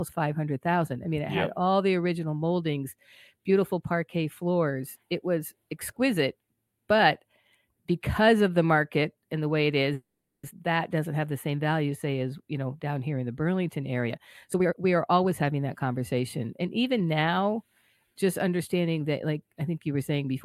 500,000. I mean, it yep. had all the original moldings, beautiful parquet floors. It was exquisite, but because of the market and the way it is, that doesn't have the same value, say, as you know, down here in the Burlington area. So we are we are always having that conversation, and even now, just understanding that, like I think you were saying before,